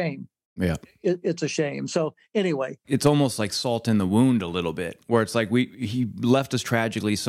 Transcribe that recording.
shame yeah. It, it's a shame. So anyway, it's almost like salt in the wound a little bit where it's like we he left us tragically so